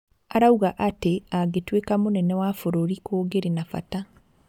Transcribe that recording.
Arauga atĩ angĩtuĩka mũnene wa bũrũri kũngĩrĩ na bata.